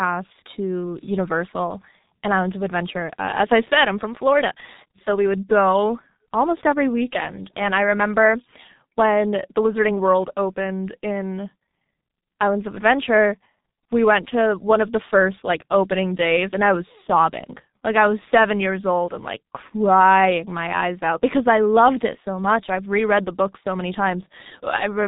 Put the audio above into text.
pass to Universal and Islands of Adventure. Uh, as I said, I'm from Florida, so we would go almost every weekend. And I remember when the Wizarding World opened in Islands of Adventure, we went to one of the first like opening days, and I was sobbing like I was seven years old and like crying my eyes out because I loved it so much. I've reread the book so many times. I